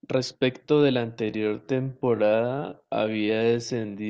Respecto de la anterior temporada, había descendido